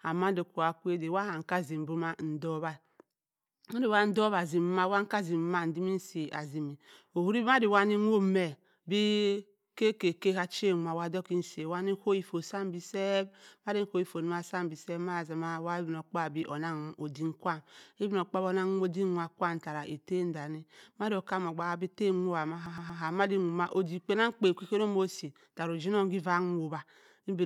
And mando ka wee ada wa kam assi bomma ndowa mand wa ndowa-azim waka-sa enzimi si azem-a owuri be wa de owopme be ka-ka agann wa dok ki si, wanni kowi fott samm be zem madi kowi samm bi sep wazima ibinokpaabyi onnang mum odim nwa kwaam ttara ettem danni mado okkam okke ttam e’ wowabu ma kam mandi nwop maa odik kpa-nnang ke iyan ttara oginnong kiua enwowa